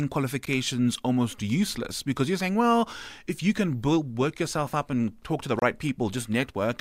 qualifications almost useless because you're saying, well, if you can work yourself up and talk to the right people, just network